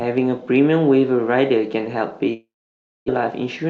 having A premium waiver rider can help pay life insurance